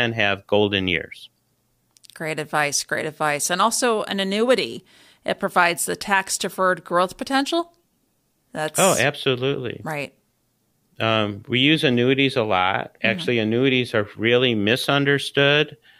have golden years. Great advice. Great advice. And also an annuity. It provides the tax deferred growth potential. That's oh, absolutely right. Um, we use annuities a lot. Mm-hmm. Actually, annuities are really misunderstood.